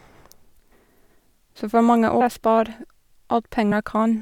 Så for mange år jeg spar alt penger jeg kan.